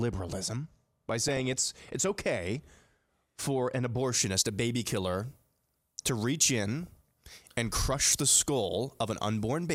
liberalism, by saying it's it's okay for an abortionist, a baby killer, to reach in and crush the skull of an unborn